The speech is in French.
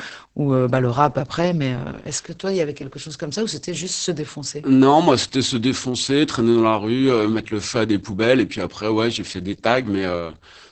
ou bah, le rap après. Mais est-ce que toi, il y avait quelque chose comme ça ou c'était juste se défoncer Non, moi, c'était se défoncer, traîner dans la rue, mettre le feu à des poubelles. Et puis après, ouais, j'ai fait des tags, mais